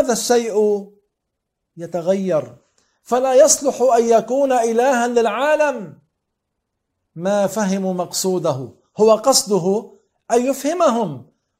الشيء يتغير فلا يصلح أن يكون إلها للعالم ما فهموا مقصوده هو قصده أن يفهمهم